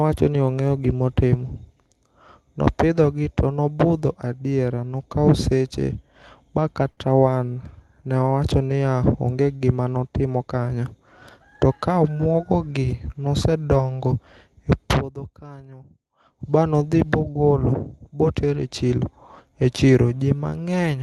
owacho ni ong'eyo gi ma otimo. Ne opidho gi to ne obudho adiera ne okawo seche ma kata wan ne wawacho ni ya, onge gi ma otimo kanyo. to ka omwogo gi ne osedongo e pudho kanyo ma ne odhi ma ogolo ma otero e chilo e chiro, to ji mang'eny